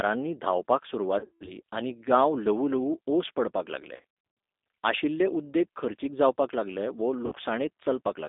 शारांनी धांवपाक सुरवात जाली आनी गांव ल्हवूल्हवू ओस पडपाक लागले. आशिल्ले उद्देग खर्चीक जावपाक लागले वो लुकसाणेंत चलपाक लागले